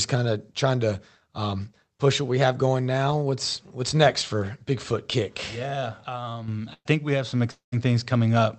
kind of trying to um, push what we have going now? What's what's next for Bigfoot Kick? Yeah, um, I think we have some exciting things coming up